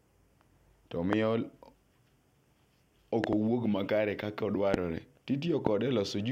To miyo ok owuog makare kako dwarore. To itiyo kode e loso